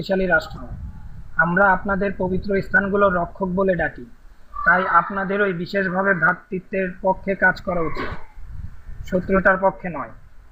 শক্তিশালী রাষ্ট্র আমরা আপনাদের পবিত্র স্থানগুলো রক্ষক বলে ডাকি তাই আপনাদের ওই বিশেষভাবে ভ্রাতৃত্বের পক্ষে কাজ করা উচিত শত্রুতার পক্ষে নয়